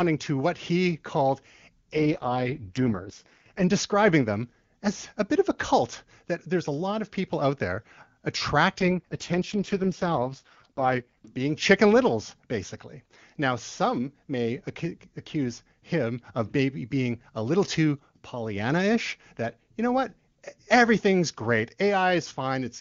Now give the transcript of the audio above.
to what he called AI doomers and describing them as a bit of a cult that there's a lot of people out there attracting attention to themselves by being chicken littles basically. Now some may ac- accuse him of baby being a little too Pollyanna-ish that you know what everything's great. AI is fine. It's